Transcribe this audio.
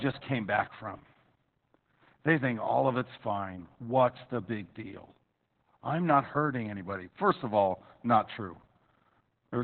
just came back from. They think all of it's fine. What's the big deal? I'm not hurting anybody. First of all, not true. There were